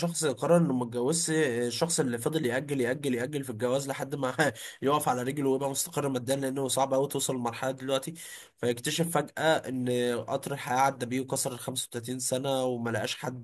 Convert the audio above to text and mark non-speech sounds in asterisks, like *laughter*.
شخص قرر انه ما اتجوزش الشخص اللي فضل يأجل يأجل يأجل في الجواز لحد ما *laughs* يقف على رجله ويبقى مستقر ماديا لانه صعب قوي توصل للمرحله دلوقتي فيكتشف فجأة ان قطر الحياه عدى بيه وكسر ال 35 سنه وما لقاش حد